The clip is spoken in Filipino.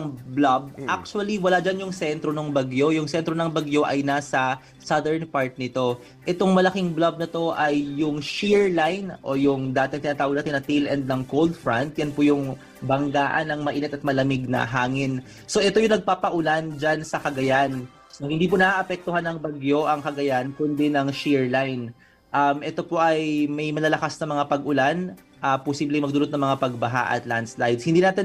blob, mm. actually, wala dyan yung sentro ng bagyo. Yung sentro ng bagyo ay nasa southern part nito. Itong malaking blob na to ay yung shear line o yung dating tinatawag natin na tail end ng cold front. Yan po yung banggaan ng mainit at malamig na hangin. So, ito yung nagpapaulan dyan sa Cagayan. So, hindi po naaapektuhan ng bagyo ang Cagayan, kundi ng shear line. Um, ito po ay may malalakas na mga pag-ulan, uh, posibleng magdulot ng mga pagbaha at landslides. Hindi natin